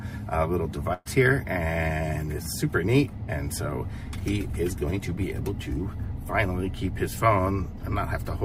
uh, little device here and it's super neat. And so he is going to be able to finally keep his phone and not have to